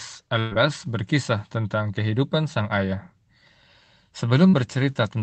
Al-Bas berkisah tentang kehidupan sang ayah. Sebelum bercerita